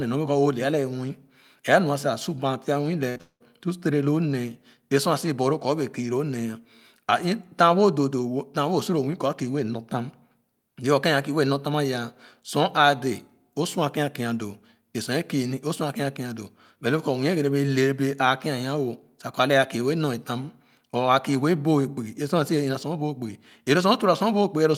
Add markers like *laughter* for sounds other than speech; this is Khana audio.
ne nyor bee kɔ o le alɛɛ nwii wɛɛ a nwa sa su maa pya nwii lɛɛ tɔn su tere lo nee a sor a si borloo kɔ o bee kii lo nee *hesitation* a é taa nu o doo doo wo taa wo o su lo nwii kɔ a kii wɛɛ nɔr tan a yah sor o ãã dɛɛ o sua kèn a kii doo é sor é kii ni o sua kèn a kii doo but lo kɔ nwii ɛɛ ɛgɛrɛ bee lele bee aakèn a nwa-wo sa kɔ a le a kii wɛɛ boo é kpugo é sor a sii ina sor o boo kpugi é sor o tura sor